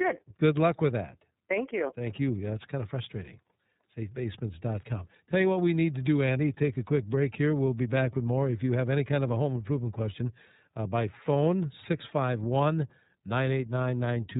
good. Good luck with that. Thank you. Thank you. Yeah, it's kind of frustrating safebasements.com. Tell you what we need to do, Andy. Take a quick break here. We'll be back with more. If you have any kind of a home improvement question, uh, by phone 651 989